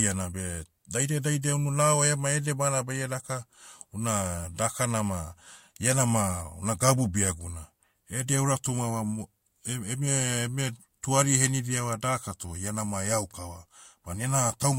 lohiana beh, daidia daidia unu nao ema ede bana baie daka, una, dakana ma, iena nama, una gabu biaguna. Ede eura tomava mo- e- eme- eme, tuari henidiava daka toh ianama eaukava, ban iana, tauma